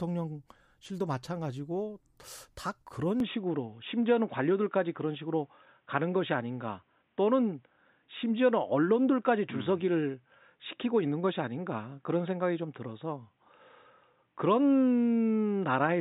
대통령실도 마찬가지고 다 그런 식으로 심지어는 관료들까지 그런 식으로 가는 것이 아닌가 또는 심지어는 언론들까지 줄서기를 음. 시키고 있는 것이 아닌가 그런 생각이 좀 들어서 그런